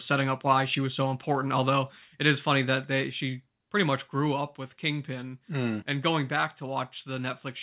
setting up why she was so important. Although it is funny that they she pretty much grew up with Kingpin. Mm. And going back to watch the Netflix